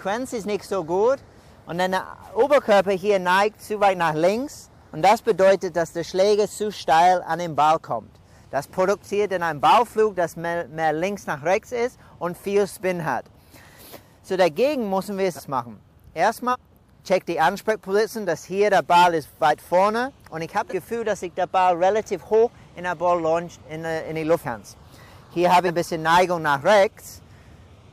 Sequenz ist nicht so gut und dann der Oberkörper hier neigt zu weit nach links und das bedeutet, dass der Schläger zu steil an den Ball kommt. Das produziert in einem Bauflug, das mehr, mehr links nach rechts ist und viel Spin hat. So dagegen müssen wir sowas machen. Erstmal check die Ansprechposition, dass hier der Ball ist weit vorne und ich habe Gefühl, dass ich den Ball relativ hoch in, der Ball launch, in, der, äh, in die Luft kann. Hier habe ein bisschen Neigung nach rechts